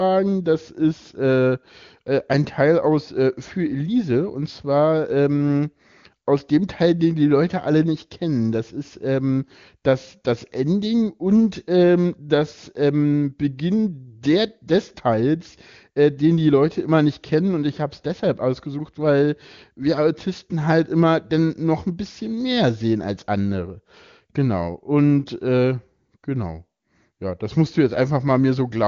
sagen. Das ist äh, äh ein Teil aus äh, Für Elise und zwar ähm, aus dem Teil, den die Leute alle nicht kennen. Das ist ähm, das, das Ending und ähm, das ähm, Beginn der, des Teils, äh, den die Leute immer nicht kennen. Und ich habe es deshalb ausgesucht, weil wir Autisten halt immer dann noch ein bisschen mehr sehen als andere. Genau. Und äh, Genau. Ja, das musst du jetzt einfach mal mir so